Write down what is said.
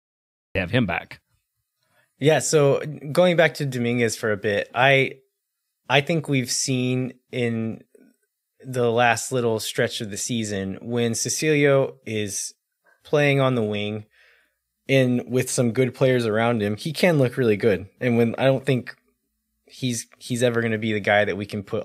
have him back. Yeah, so going back to Dominguez for a bit, I I think we've seen in the last little stretch of the season when Cecilio is playing on the wing and with some good players around him, he can look really good. And when I don't think he's he's ever going to be the guy that we can put